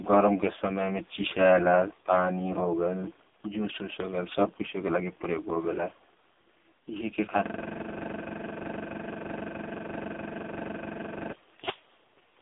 समय पानी से लेकर सब किछो चिसभावे ला सब किसो के लागी प्रयोग हो वेला यिहे के खातीर